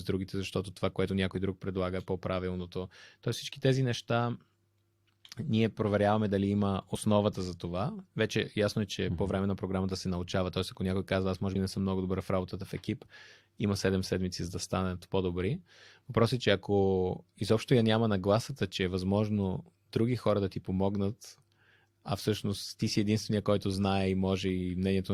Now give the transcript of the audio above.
с другите, защото това, което някой друг предлага е по-правилното. Тоест всички тези неща ние проверяваме дали има основата за това. Вече ясно е, че mm-hmm. по време на програмата се научава. Тоест, ако някой казва, аз може би не съм много добър в работата в екип, има 7 седмици за да станат по-добри. Въпросът е, че ако изобщо я няма нагласата, че е възможно други хора да ти помогнат а всъщност ти си единствения, който знае и може и мнението